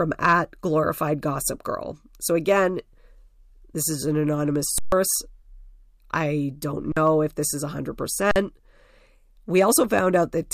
at glorified gossip girl. So again, this is an anonymous source. I don't know if this is 100%. We also found out that